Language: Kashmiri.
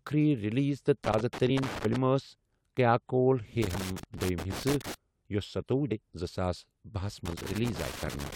ٲخری رِلیٖز تہٕ تازٕ تٔریٖن فِلِم ٲس کیا کوٗل ہے ہَم دویُم حِصہٕ، یۄس ستوۄہُ زٕساس بَہہ ہس منٛز رِلیٖز آیہِ کرنہٕ۔